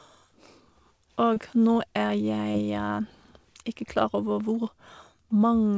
Og nå er jeg ikke klar over hvor mange